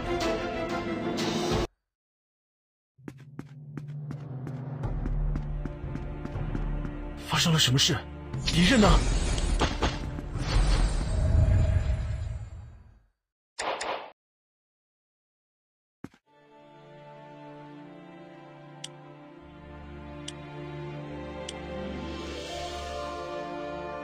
发生了什么事？敌人呢？